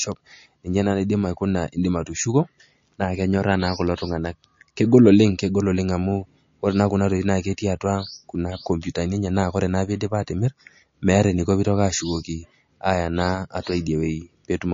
shop ninye naa naidim aikuna, indim atushuko naa kenyoraa naa kulo tung'ana, kegol oleng naa kegol amu ore naa kunatokitin enye naa ketii naa atua kuna ikomputani naa ore peidip atimir, meata eneiko pee eitoki ashukoki aya naa atua idiwei peetumoki